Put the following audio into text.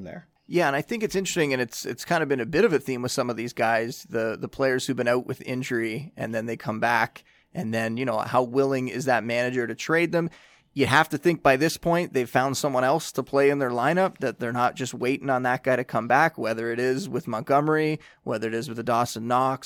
there. Yeah, and I think it's interesting, and it's it's kind of been a bit of a theme with some of these guys, the the players who've been out with injury, and then they come back, and then you know how willing is that manager to trade them? You have to think by this point they've found someone else to play in their lineup that they're not just waiting on that guy to come back, whether it is with Montgomery, whether it is with a Dawson Knox